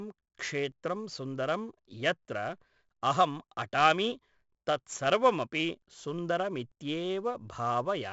क्षेत्रं सुन्दरं यत्र अहम् अटामि तत्सर्वमपि सुन्दरमित्येव भावयामि